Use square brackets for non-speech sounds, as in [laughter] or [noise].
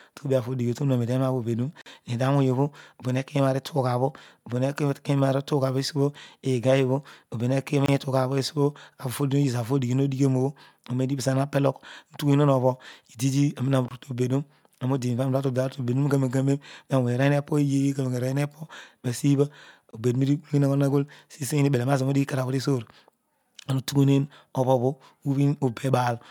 tobi ano odighig obho to nuroa roidema oho obedum eidi awun obho obo neki nantugh auo obo nekiroa ru tughabha ezugeeobho obo nekima ritughabhol avo to ule avo odighi roodighi no dighiom obho ooroedi pezo ama na pelogh utughu mem obhor ididi orooaami uru to obedun menani odimiban ani uduatu odua uru to obedun kamem kamen arooy mepo eye arooy hepo eyibha obedum he bulughuan ana egour sisein belemaan ezo modighi kerabh obho tezoor [hesitation] pana utughuneen obhoor bho ubhin ibebaar